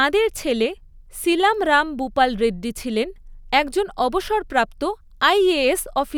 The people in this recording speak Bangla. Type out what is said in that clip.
তাঁদের ছেলে সীলাম রাম বুপাল রেড্ডি ছিলেন একজন অবসরপ্রাপ্ত আইএএস